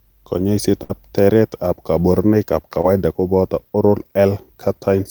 Kanyoiseet ak tereet ab kaborunoik kawaida kobooto oral L cartine